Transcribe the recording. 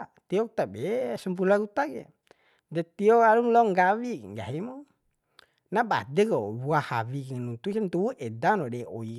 tiok tabe sampula uta ke de tio alum lao nggawi nggahi mu na badek wau wua hawi ke nuntusa ntuwu edan wau dei oi